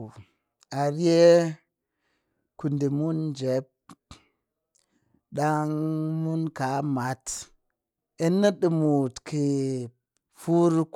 a rye kudi mun njep ɗang mun ka mat, enna ɗi mut kɨ furr